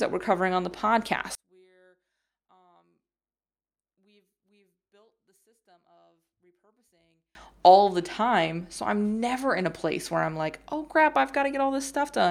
that we're covering on the podcast. We're um, we've we've built the system of repurposing all the time. So I'm never in a place where I'm like, oh crap, I've got to get all this stuff done.